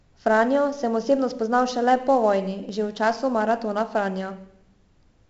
Franjo sem osebno spoznal šele po vojni, že v času maratona Franja.